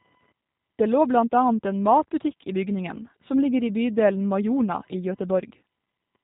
Det lå blant annet en matbutikk i bygningen, som ligger i bydelen Majorna i Göteborg.